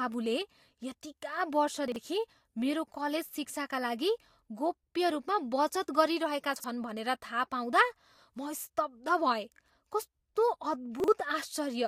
आमाबाबुले यतिका वर्षदेखि मेरो कलेज शिक्षाका लागि गोप्य रूपमा बचत गरिरहेका छन् भनेर थाहा पाउँदा म स्तब्ध भएँ। कस्तो अद्भुत आश्चर्य!